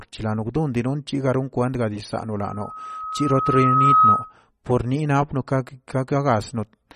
chilano gdon dinont chigaro kwent daa dizan lano chirotrenitno porni nabno k- ke- kegasno